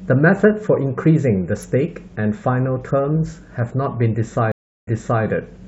the method for increasing the stake and final terms have not been decided